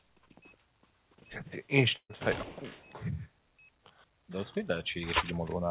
Hát, instant fej. De az hogy lehetséges, hogy magon